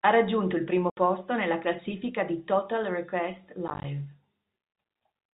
Ha raggiunto il primo posto nella classifica di "Total Request Live".